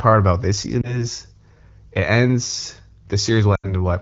part about this season is it ends the series will in what,